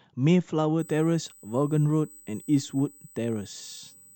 Mayflower Terrace Vaughan Road and Eastwood Terrace